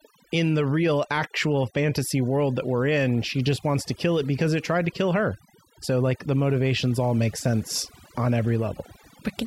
in the real actual fantasy world that we're in, she just wants to kill it because it tried to kill her. So like the motivations all make sense on every level. But can